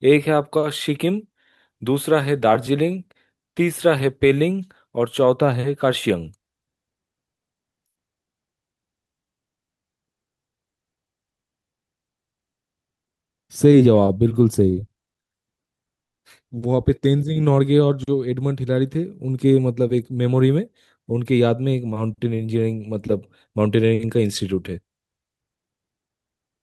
एक है आपका सिक्किम दूसरा है दार्जिलिंग तीसरा है पेलिंग और चौथा है कार्शियंग सही जवाब बिल्कुल सही वहाँ पे तेनजिंग नोर्गे और जो एडमंड हिलारी थे उनके मतलब एक मेमोरी में उनके याद में एक माउंटेन इंजीनियरिंग मतलब माउंटेनियरिंग का इंस्टीट्यूट है